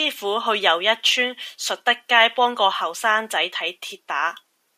傅去又一村述德街幫個後生仔睇跌打